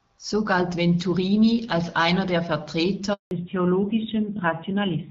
So galt Venturini als einer der Vertreter des theologischen Rationalismus.